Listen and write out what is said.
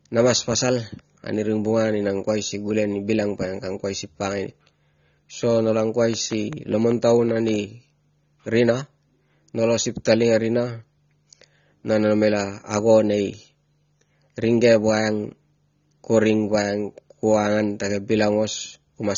na mas pasal ani ring vunga ani na angkuai si gule ni bil ang ka angkuai si pakangai nig. So nolo angkuai si lomon taun ani rina, nolo sip taling a rina na namela ago nei ringke voiang, ko ring voiang ko angan ta ke bil aungos kumas